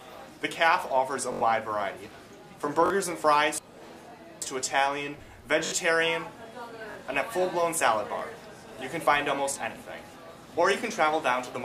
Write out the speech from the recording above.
The CAF offers a wide variety, from burgers and fries to Italian, vegetarian, and a full-blown salad bar. You can find almost anything. Or you can travel down to the